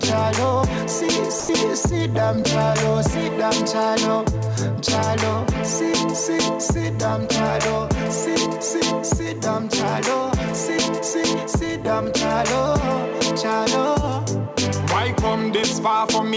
chalo. Sit, sit, sit down, chalo. Sit down, chalo. Chalo. Sit, sit, sit down, chalo. Sit, sit, sit down, chalo. Sit, sit, sit down, chalo. Chalo. It's far for me